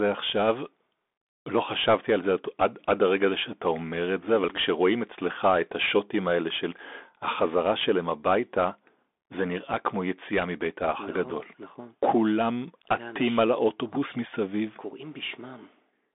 עכשיו, לא חשבתי על זה עד, עד הרגע הזה שאתה אומר את זה, אבל כשרואים אצלך את השוטים האלה של החזרה שלהם הביתה, זה נראה כמו יציאה מבית האח נכון, הגדול. נכון. כולם עטים על האוטובוס מסביב. קוראים בשמם.